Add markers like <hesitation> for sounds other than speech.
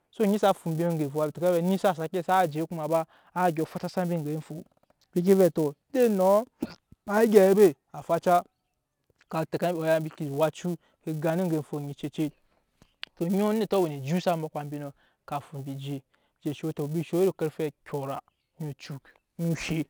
se onyi sa fu mbi em'oŋga efoɔ a tɛka mbi eni xsa sake xsa je kuma ba a dyɔ facasa mbi oŋge efoɔ mbi vii vɛ tɔ endei enɔ ba egyɛi be a faca <hesitation> embi ke ewacu embi gan em'oŋge efo ocece tɔ onetɔ ka we ne ejut sa makpa mbi nɔ ka fu mbi je je sho tɔ mbi sho iri karfe okyɔra no ocuk no oshe